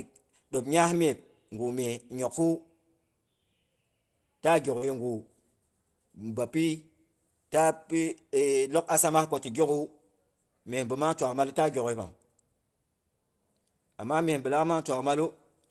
ɗop nyah myep ngwu mye nyok hiwu ta gyok yegu bapi tapi log assama ko ti gyok ga wu, me bi mang twaak malu taa gyok yepang. Amma mye bilaak nang twaak malu,